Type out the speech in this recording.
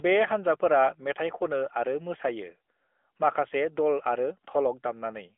"बे हान्जाफोरा मेथाइ खनो आरो मोसायो, माखासे दल आरो ध'लक दामनानै।"